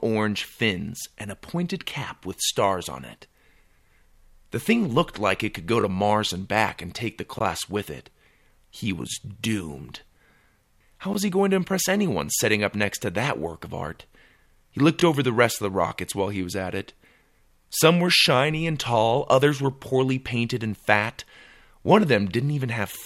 orange fins and a pointed cap with stars on it. The thing looked like it could go to Mars and back and take the class with it. He was doomed. How was he going to impress anyone setting up next to that work of art? He looked over the rest of the rockets while he was at it. Some were shiny and tall, others were poorly painted and fat, one of them didn't even have